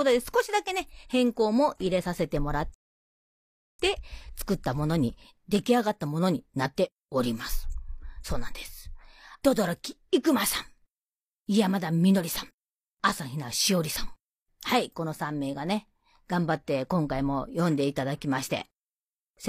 とで、少しだけね、変更も入れさせてもらって、作ったものに、出来上がったものになっております。そうなんです。とどろき、いくまさん。山田みのりさん。朝日奈しおりさん。はい、この3名がね、頑張って今回も読んでいただきまして、セ